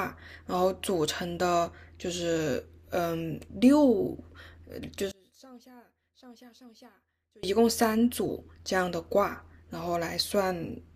然后组成的就是嗯六，呃就是上下上下上下，就一共三组这样的卦，然后来算